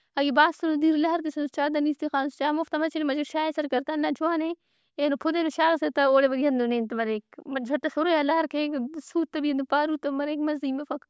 اگہ باسُنو دیر لہر تِسُٗنُس چادانیِس تِخانُس۔ چا ہموفتے آن مچٹ مچٹ شاغسا کر تہ۔ ہنّا جوان اے۔ ایلو پُدینو شاغسہ تہ اوڑے وری ہندن اے انت مریک جٹ ئس اُرے آ لہر کیک۔ سوتہ بھی ہندن پاروتہ مریک مزہی مفک۔